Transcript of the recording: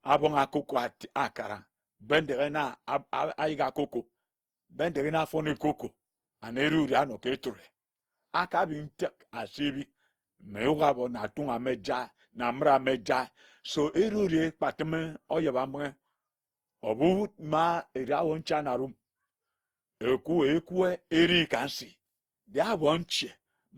abonga cocoa ati akaga Bendeghe na ayiya cocoa Bendeghe na afone cocoa anne ereh ere anor ke etere akabe ntik asiebik mme nyuk abor na tung ame jarr na ambid jarr so eyiri wure ekpatime ojebambinghe ebu wud ma ere abor ncha na arum eku ekui ere ka nsi je abon nche